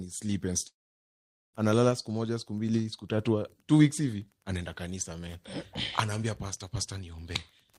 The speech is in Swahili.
ni sleep and stuff analala siku moja siku mbili siku tatu two weeks hivi anaenda kanisa men anaambia pasta pasta niombee